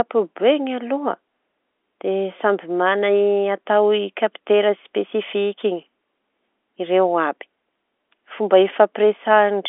ankapobeny aloha de samby mana kapitera spesifikiñy ireo àby. Fomba hifampiresahan-dreo